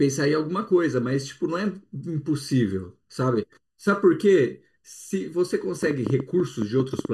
pensar em alguma coisa, mas tipo, não é impossível, sabe? Sabe por quê? Se você consegue recursos de outros